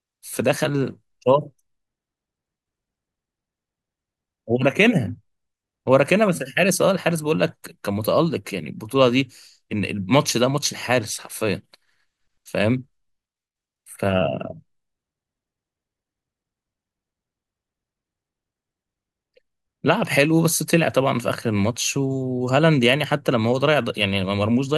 فدخل شاط هو راكنها هو راكنها بس الحارس اه الحارس بقول لك كان متالق يعني البطوله دي ان الماتش ده ماتش الحارس حرفيا فاهم لعب حلو بس طلع طبعا في اخر الماتش وهالاند يعني حتى لما هو ضيع يعني لما مرموش ضيع